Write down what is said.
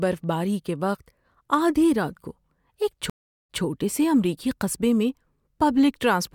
برف باری کے وقت آدھی رات کو ایک چھوٹے سے امریکی قصبے میں پبلک ٹرانسپورٹ